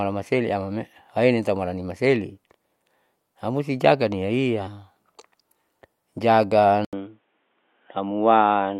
halamaseleamme'e haeinitaumalanimasele aumusi aga niiaia jaga hamwaan.